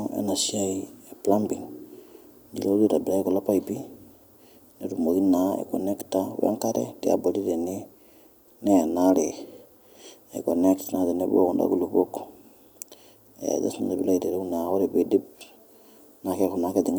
ena siai e plumbing pelotu oitobirai kulo paipi peetumoki naa aikonekta o nkare te abori tene neya anaare aikonekt naa tenebo o kuna kulupok teshumata eitereu naa ore peidip paa keaku naa kejing'ita